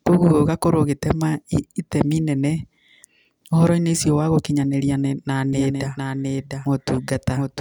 Koguo ĩgakorwo ũgĩtema itemi inene ũhoro-inĩ ũcio wa gũkinyanĩrĩa na nenda, motungata.